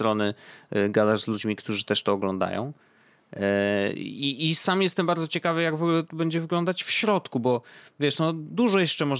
strony e, gadasz z ludźmi, którzy też to oglądają. E, I, I, sam jestem bardzo ciekawy, jak w ogóle to będzie wyglądać w środku, bo wiesz, no, dużo jeszcze można